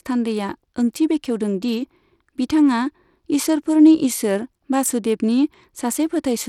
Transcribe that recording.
राजथान्दैआ ओंथि बेखेवदों दि बिथाङा इसोरफोरनि इसोर, बासुदेवनि सासे फोथायसुला।